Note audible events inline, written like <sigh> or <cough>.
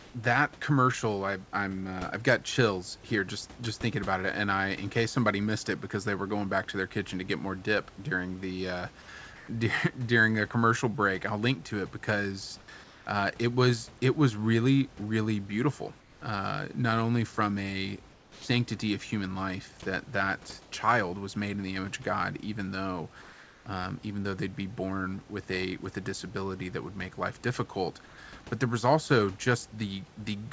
that commercial, I, I'm uh, I've got chills here just just thinking about it. And I, in case somebody missed it, because they were going back to their kitchen to get more dip during the uh, <laughs> d- during a commercial break, I'll link to it because uh, it was it was really really beautiful. Uh, not only from a sanctity of human life that that child was made in the image of God, even though um, even though they'd be born with a with a disability that would make life difficult. But there was also just the the